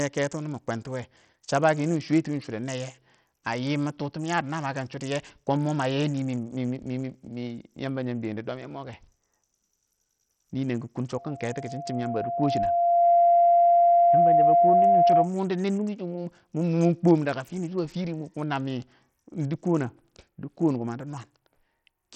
kɛtɔ wʊnʊ mɪ kwəntu wɛ, chəbbə kɪ wʊnʊ mɪ shwɛtʊ wɪɪ shɔ dɪ nəyyɛ ə yɪ mɪ tʊtʊ nəmə kɛ shɔdɪ nɛyyɛ, kʊn mɔ mə yɛ nɪ mɪ yəmba sə ɪng bɛɛn yɛ mʊ kɛ, nɪnɛng kə kʊn chɔkkɪn kɛtɔ kʊ shɪn chɪn yəmbə dɪ kɔshɪ nə, yəmbən shə bə kɔndɔ shɔ dɪ mɔn dɪ nɛn nʊngɪ shʊ kʊ mɔ mɪ kɔɔm fɪnɪ fɪrɪ ɪng mɔ nəmɪ, dɪ kɔɔn ɪng nə?dɪ kɔɔn kʊmə dɪ nwən